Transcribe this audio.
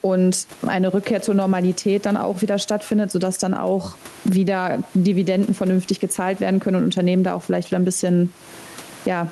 und eine Rückkehr zur Normalität dann auch wieder stattfindet, sodass dann auch wieder Dividenden vernünftig gezahlt werden können und Unternehmen da auch vielleicht wieder ein bisschen ja,